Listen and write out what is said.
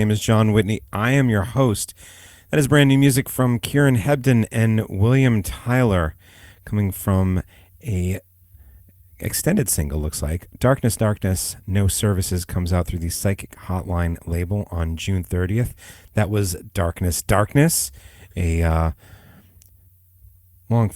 name is Jon Whiteley. I am your host. That is brand new music from Kieran Hebden and William Tyler, coming from a extended single looks like darkness darkness no services comes out through the psychic hotline label on june 30th that was darkness darkness a uh, long